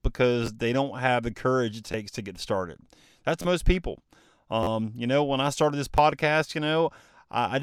because they don't have the courage it takes to get started. That's most people. Um, you know, when I started this podcast, you know, I, I,